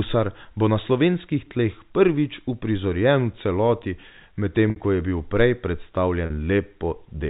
Gusar bo na slovenskih tleh prvič uprizorjen v celoti, medtem ko je bil prej predstavljen le po